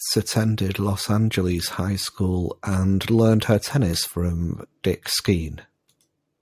attended Los Angeles High School and learned her tennis from Dick Skeen.